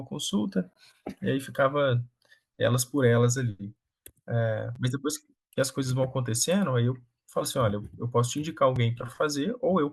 uma consulta, e aí ficava elas por elas ali. né? Mas depois que as coisas vão acontecendo, aí eu falo assim: olha, eu, eu posso te indicar alguém para fazer, ou eu